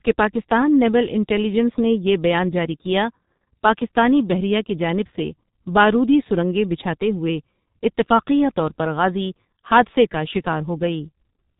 Pakistan naval intelligence نے یہ بیان جاری کیا پاکستانی بحریہ کی جانب سے بارودی سرنگیں بچھاتے ہوئے اتفاقیہ طورپر غازی حادثے کا شکار ہو گئی۔